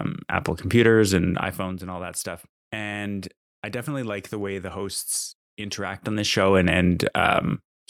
um, Apple computers and iPhones and all that stuff. And I definitely like the way the hosts interact on the show and and um,